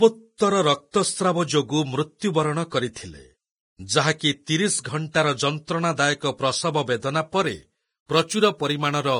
ପ୍ରସବୋତ୍ତର ରକ୍ତସ୍ରାବ ଯୋଗୁ ମୃତ୍ୟୁବରଣ କରିଥିଲେ, ଯାହାକି ତିରିଶ ଘଣ୍ଟାର ଯନ୍ତ୍ରଣାଦାୟକ ପ୍ରସବ ବେଦନା ପରେ ପ୍ରଚୁର ପରିମାଣର